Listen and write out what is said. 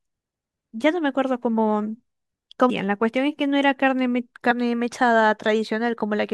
ya no me acuerdo cómo, cómo hacían. La cuestión es que no era carne, me- carne mechada tradicional como la que